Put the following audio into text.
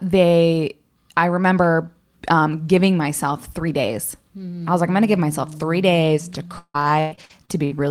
They, I remember um, giving myself three days I was like, I'm going to give myself three days to cry, to be really